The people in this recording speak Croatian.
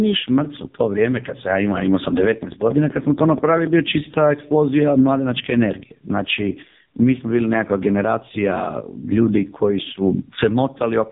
šmrc u to vrijeme kad se ja imao, imao sam 19 godina, kad smo to napravili bio čista eksplozija mladenačke energije. Znači, mi smo bili nekakva generacija ljudi koji su se motali oko